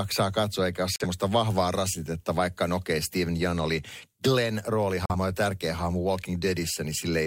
jaksaa katsoa eikä ole semmoista vahvaa rasitetta, vaikka no okei, okay, Steven Jan oli Glenn roolihahmo ja tärkeä hahmo Walking Deadissä, niin sille ei